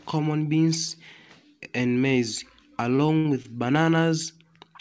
common beans and maize along with bananas,